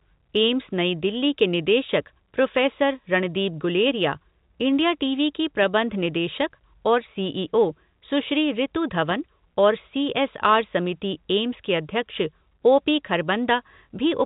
AIIMS नई दिल्ली के निदेशक professor Randeep Guleria, India TV की प्रबंध निदेशक और सी ई ओ सुश्री रितू धवन और सी एस आर समिति एम्स के अध्यक्ष ओ.पी.खरबंदा भी